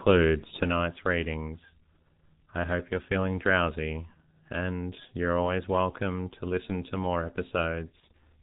concludes tonight's readings. I hope you're feeling drowsy, and you're always welcome to listen to more episodes